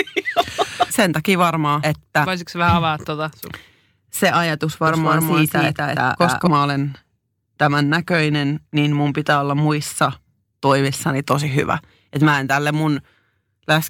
sen takia varmaan, että... Voisitko vähän avaa tuota sun? Se ajatus varmaan siitä, että koska mä olen tämän näköinen, niin mun pitää olla muissa toimissani tosi hyvä. Että mä en tälle mun